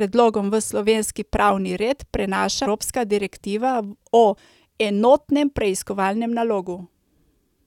predlogom v slovenski pravni red prenaša evropska direktiva o enotnem preiskovalnem nalogu.